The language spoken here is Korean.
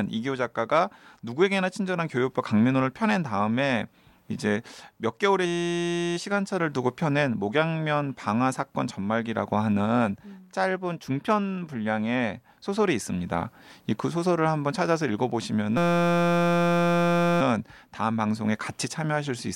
이기호 작가가 누구에게나 친절한 교육법 강민호를 펴낸 다음에 이제 몇 개월의 시간차를 두고 펴낸 목양면 방화 사건 전말기라고 하는 음. 짧은 중편 분량의 소설이 있습니다. 이 그 소설을 한번 찾아서 읽어보시면은 다음 방송에 같이 참여하실 수